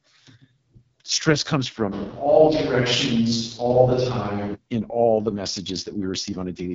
Stress comes from all directions, all the time, in all the messages that we receive on a daily